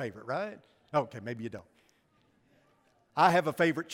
favorite, right? Okay, maybe you don't. I have a favorite